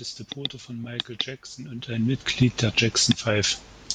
Bruder von Michael Jackson und ein Mitglied der Jackson Five.